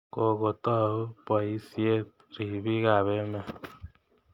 Kokotou poisyet ripiik ap emet.